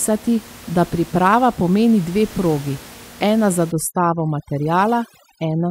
orisati, da priprava pomeni dve progi, ena za dostavo materiala, ena